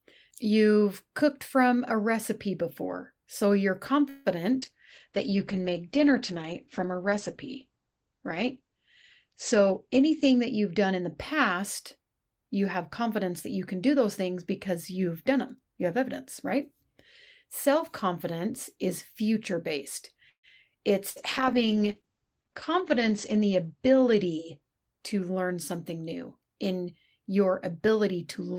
You've cooked from a recipe before. So you're confident that you can make dinner tonight from a recipe, right? So anything that you've done in the past, you have confidence that you can do those things because you've done them. You have evidence, right? Self confidence is future based, it's having confidence in the ability to learn something new, in your ability to